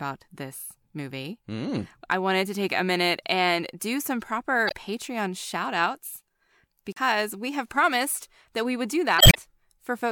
about this movie, mm. I wanted to take a minute and do some proper Patreon shout outs because we have promised that we would do that for folks